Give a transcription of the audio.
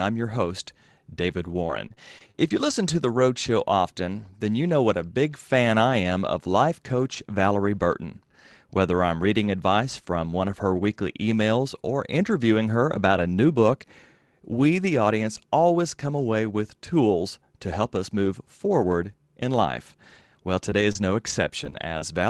I'm your host, David Warren. If you listen to The Roadshow often, then you know what a big fan I am of life coach Valorie Burton. Whether I'm reading advice from one of her weekly emails or interviewing her about a new book, we, the audience, always come away with tools to help us move forward in life. Well, today is no exception, as